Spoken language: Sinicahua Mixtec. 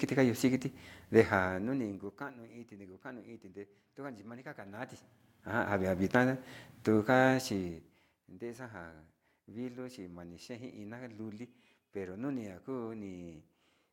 kayu xikiti, ndeja nuni ndeku kano inite ndeku kanu ndijite tukan nuna kanati njan anavitan tunjan chi ndejan vilo tochi manxhe vitna, luli pero nunia ha kuu koni